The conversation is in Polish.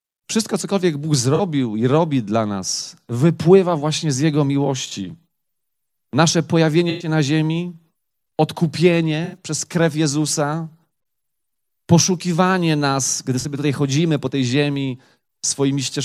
Wszystko, cokolwiek Bóg zrobił i robi dla nas, wypływa właśnie z Jego miłości nasze pojawienie na ziemi, odkupienie przez krew Jezusa, poszukiwanie nas, gdy sobie tutaj chodzimy po tej ziemi swoimi